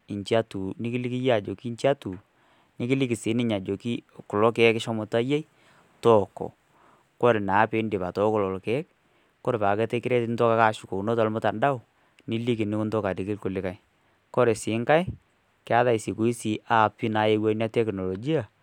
inji atiu, nikiliki iyie ajo inji atiu nekiliki sii ninye ajokit kulo keek shomo tayiai, tooko, kore naa piindip atooko lelo keek, koree paa etu kiret nintoki ake ashukokino tolmutandao, niliki nikintoki aliki ilkulikai. Kore sii nkai , keati siku hizi aapi naepuo ina teknologia,